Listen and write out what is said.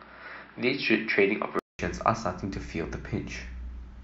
these trading operations are starting to feel the pinch